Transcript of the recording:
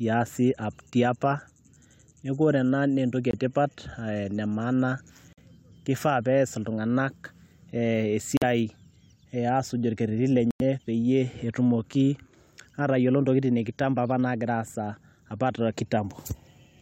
iasi tiapa niaku ore ena naa entoki etipat ene maana kifaa pees iltung'anak eh, esiai asuj olkerreti lenye peyie etumoki atayiolo ntokitin e kitambo apa nagira aasa apa te kitambo.